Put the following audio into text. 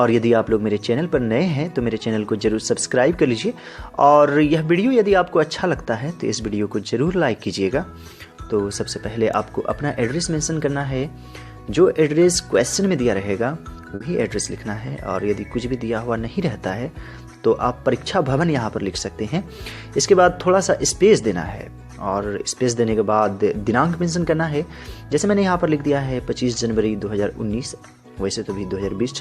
और यदि आप लोग मेरे चैनल पर नए हैं तो मेरे चैनल को जरूर सब्सक्राइब कर लीजिए और यह वीडियो यदि आपको अच्छा लगता है तो इस वीडियो को ज़रूर लाइक कीजिएगा तो सबसे पहले आपको अपना एड्रेस मैंसन करना है जो एड्रेस क्वेश्चन में दिया रहेगा वही एड्रेस लिखना है और यदि कुछ भी दिया हुआ नहीं रहता है तो आप परीक्षा भवन यहाँ पर लिख सकते हैं इसके बाद थोड़ा सा स्पेस देना है और स्पेस देने के बाद दिनांक मेंशन करना है जैसे मैंने यहाँ पर लिख दिया है 25 जनवरी 2019 वैसे तो भी 2020